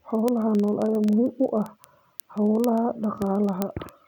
Xoolaha nool ayaa muhiim u ah hawlaha dhaqaalaha.